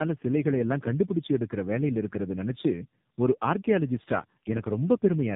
கால சிலைகள எல்லாம் கண்டுபிடிச்சு எடுக்கற வேலையில இருக்குறத நினைச்சு ஒரு ஆர்க்கியாலாஜிஸ்டா எனக்கு ரொம்பப் பெருமையா